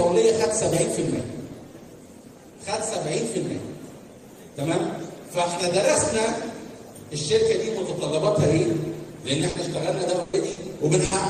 الدوليه خد 70% خد 70% تمام فاحنا درسنا الشركه دي متطلباتها ايه لان احنا اشتغلنا ده اوريدي وبنحققه